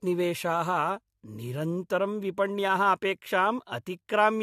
निवेशाः निरन्तरं विपण्याः अपेक्षाम् अतिक्राम्यन्ति।